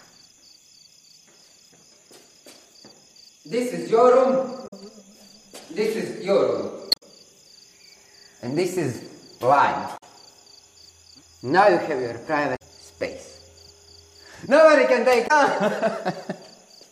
This is your room. And this is mine. Now you have your private space. Nobody can take down.